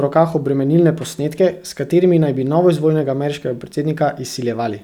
rokah obremenilne posnetke, s katerimi naj bi novoizvoljenega ameriškega predsednika izsiljevali.